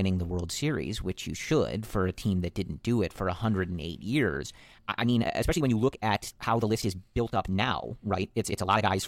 winning the World Series, which you should for a team that didn't do it for 108 years. I mean, especially when you look at how the list is built up now, right? It's it's a lot of guys